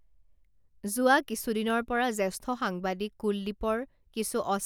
যোৱা কিছুদিনৰ পৰা জ্যেষ্ঠ সাংবাদিক কুলদীপৰ কিছু